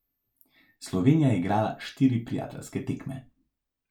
Slovenija je igrala štiri prijateljske tekme.